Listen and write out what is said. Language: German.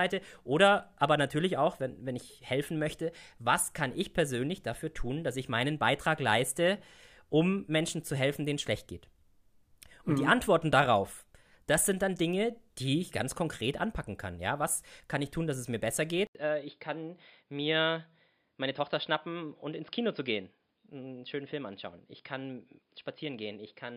Seite. Oder aber natürlich auch, wenn, wenn ich helfen möchte, was kann ich persönlich dafür tun, dass ich meinen Beitrag leiste, um Menschen zu helfen, denen es schlecht geht? Und mhm. die Antworten darauf das sind dann Dinge, die ich ganz konkret anpacken kann. Ja, was kann ich tun, dass es mir besser geht? Äh, ich kann mir meine Tochter schnappen und ins Kino zu gehen, einen schönen Film anschauen. Ich kann spazieren gehen, ich kann